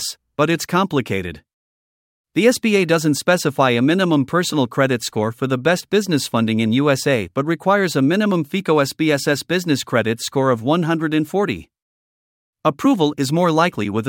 but it's complicated. The SBA doesn't specify a minimum personal credit score for the best business funding in USA but requires a minimum FICO SBSS business credit score of 140. Approval is more likely with